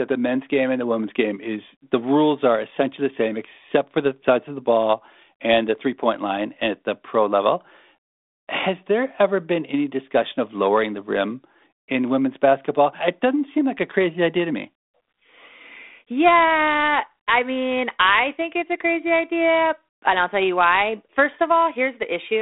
that the men's game and the women's game is the rules are essentially the same except for the size of the ball and the three point line at the pro level. Has there ever been any discussion of lowering the rim in women's basketball? It doesn't seem like a crazy idea to me. Yeah. I mean, I think it's a crazy idea, and I'll tell you why. First of all, here's the issue